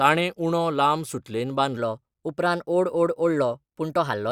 ताणें उंडो लांब सुतलेन बांदलो, उपरांत ओड ओड ओडलो पूण तो हाल्लो